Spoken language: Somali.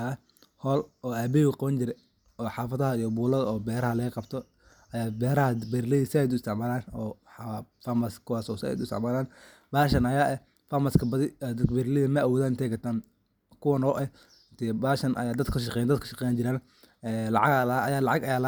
ayaa ah hown abahey u qawani jire oo ah howl xafadaha, beraha laga qabto oo beraha ,beraleyda zaid u qabtan farmers kuwaso zaid u isticmalan. Bahashan aya eh farmers baadhi maawodan iney gatan ,kuwan oo eh. Bahashan ayaa dad kashaqeyan ,lacag aya